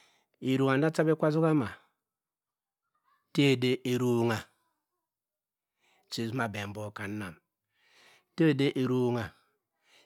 eronga nda cha abhe akwa asoha ma tte ede eronga cha ezuma bhe mbok ka nnam, tte ode eronga